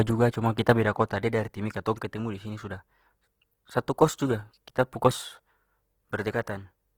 juga cuma kita beda kota, da dari timika, tong ketemu di sini sudah. Satu kost juga. Kita pu kost berdekatan.